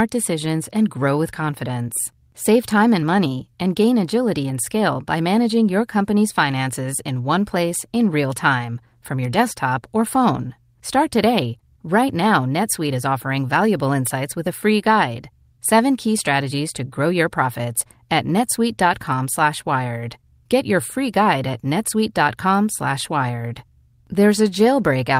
decisions and grow with confidence. Save time and money and gain agility and scale by managing your company's finances in one place in real time from your desktop or phone. Start today. Right now, NetSuite is offering valuable insights with a free guide. 7 key strategies to grow your profits at netsuite.com/wired. Get your free guide at netsuite.com/wired. There's a jailbreak